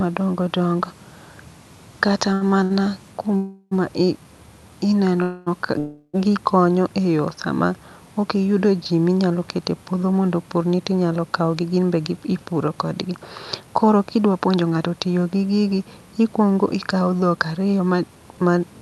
madongo dongo. Kata mana kuma i ineno ka gikonyo e yo sama okiyudo ji minyalokete puodho mondo opurni tinyalo kawogi gin be ipuro kodgi. Koro kidwa puonjo ng'ato tiyo gi gigi, ikwongo ikawo dhok ariyo man mag